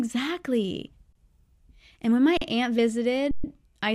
exactly." And when my aunt visited